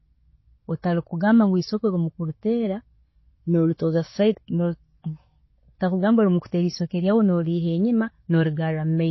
kutari kugamba ngu eisoke obu orikuriteera norigaarra side, kutari kugamba obu okutera eisoke ryaawe noriiha enyuma norigarra mumaiso,